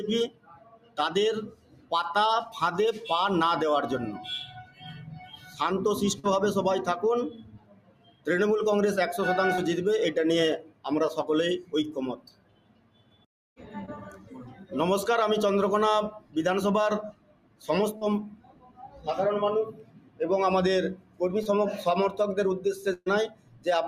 BJP তাদের পাতা ফাঁদে পা না দেওয়ার জন্য শান্তশিষ্টভাবে সবাই থাকুন তৃণমূল কংগ্রেস একশো শতাংশ জিতবে এটা নিয়ে আমরা সকলেই ঐক্যমত নমস্কার আমি চন্দ্রকোনা বিধানসভার সমস্ত সাধারণ মানুষ এবং আমাদের কর্মী সমর্থকদের উদ্দেশ্যে জানাই যে